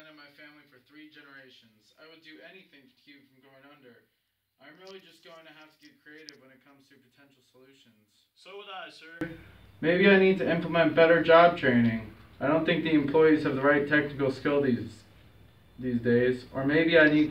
in my family for three generations. I would do anything to keep it from going under. I'm really just going to have to get creative when it comes to potential solutions. So would I, sir. Maybe I need to implement better job training. I don't think the employees have the right technical skill these these days. Or maybe I need